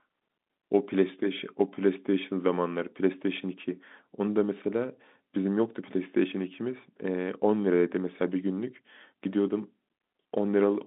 O PlayStation, o PlayStation zamanları, PlayStation iki Onu da mesela bizim yoktu PlayStation ikimiz Ee, 10 liraydı mesela bir günlük. Gidiyordum 10 lira